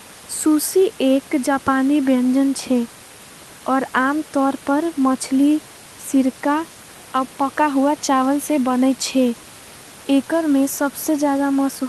सूसी एक जपानी बेंजन है और आम तोर पर। मछली सिरका और पका हुआ चावल से। बनाईच्छे एकर में सबसे ज़्यादा मसुहूर